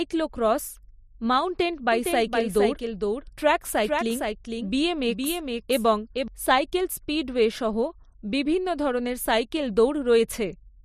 Cyclocross, mountain bicycle দৌড়, track cycling, BMX এবং cycle speedway সহ বিভিন্ন ধরনের সাইকেল দৌড় রয়েছে।